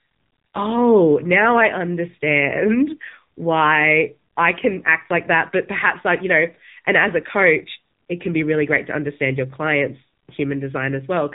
oh, now I understand why I can act like that, but perhaps I, you know, and as a coach, it can be really great to understand your client's human design as well,